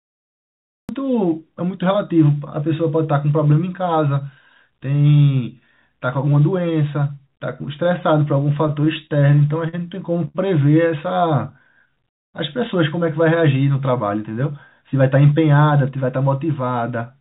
muito, é muito relativo. A pessoa pode estar com um problema em casa, tem, tá com alguma doença, tá com- estressado por algum fator externo, então a gente não tem como prever essa, as pessoas como é que vai reagir no trabalho, entendeu? Se vai estar empenhada, se vai estar motivada.